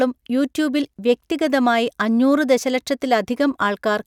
യൂട്യൂബിൽ വ്യക്തിഗതമായി അഞ്ഞൂറു ദശലക്ഷത്തിലധികം ആൾകാർ